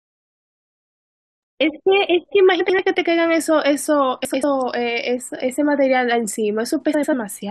Es que, es que imagínate que te caigan eso, eso, eso, eh, es- ese material encima, eso pesa demasiado,